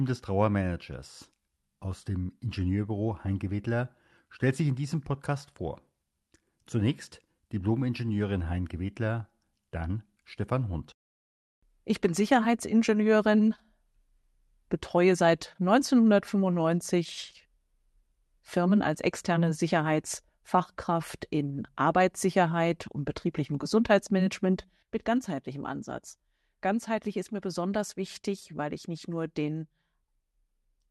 des Trauermanagers aus dem Ingenieurbüro Heinke Wedler stellt sich in diesem Podcast vor. Zunächst Diplom-Ingenieurin Heinke Wedler, dann Stefan Hund. Ich bin Sicherheitsingenieurin, betreue seit 1995 Firmen als externe Sicherheitsfachkraft in Arbeitssicherheit und betrieblichem Gesundheitsmanagement mit ganzheitlichem Ansatz. Ganzheitlich ist mir besonders wichtig, weil ich nicht nur den